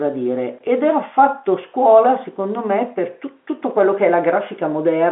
dire. Ed era fatto scuola, secondo me, per tu- tutto quello che è la grafica moderna